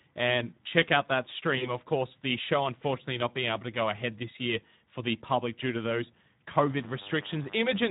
and check out that stream. Of course, the show, unfortunately, not being able to go ahead this year for the public due to those COVID restrictions. Imogen,